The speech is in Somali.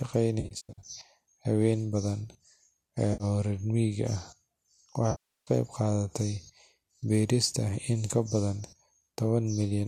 shaqeynaysa haween badan oo reer miyiga ah, waxay qeyb qaadatay beerista in ka badan toban milyan